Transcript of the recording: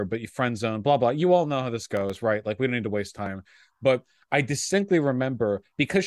but you friend zone, blah blah. You all know how this goes, right? Like we don't need to waste time. But I distinctly remember because